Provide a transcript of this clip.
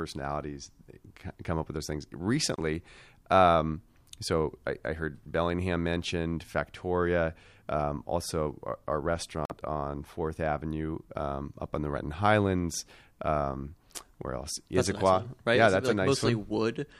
personalities, eh, come up with those things. Recently. Um, so I, I, heard Bellingham mentioned, Factoria, um, also our, our, restaurant on Fourth Avenue um, up on the Renton Highlands. Um, where else? Issaquah, nice right? Yeah, that's like a nice mostly one. wood,